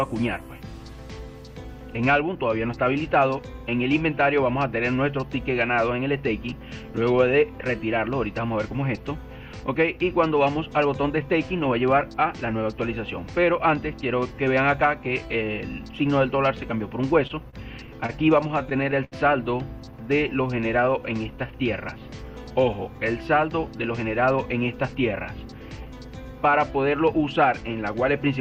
acuñar. Pues. En álbum todavía no está habilitado. En el inventario vamos a tener nuestro ticket ganado en el staking. Luego de retirarlo, ahorita vamos a ver cómo es esto ok y cuando vamos al botón de staking nos va a llevar a la nueva actualización pero antes quiero que vean acá que el signo del dólar se cambió por un hueso aquí vamos a tener el saldo de lo generado en estas tierras ojo el saldo de lo generado en estas tierras para poderlo usar en la wallet principal